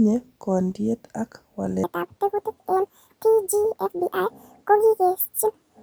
kondiet ak waletab tekutik en TGFBI kokikeschin.